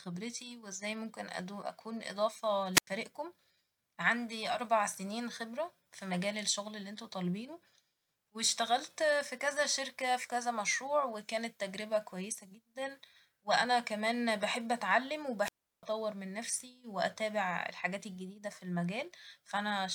خبرتي وازاي ممكن ادو- أكون اضافة لفريقكم ، عندي أربع سنين خبرة في مجال الشغل اللي انتو طالبينه واشتغلت في كذا شركة في كذا مشروع وكانت تجربة كويسة جدا وأنا كمان بحب أتعلم وبحب أطور من نفسي وأتابع الحاجات الجديدة ف المجال ف أنا